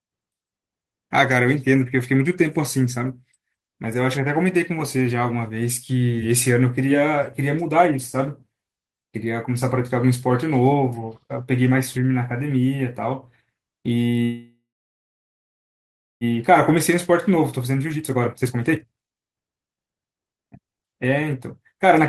Ah, cara, eu entendo, porque eu fiquei muito tempo assim, sabe? Mas eu acho que até comentei com você já alguma vez que esse ano eu queria, queria mudar isso, sabe? Queria começar a praticar algum esporte novo. Eu peguei mais firme na academia e tal. E, cara, eu comecei um esporte novo, tô fazendo jiu-jitsu agora. Não sei se eu comentei. É, então. Cara,